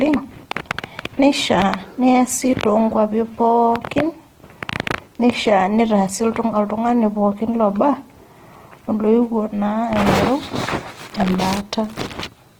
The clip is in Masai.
oleng nishaa neese too nkwapii pookin nishaa nitaase oltung'ani pookin looba oloyewuo naa aing'oru ebaataore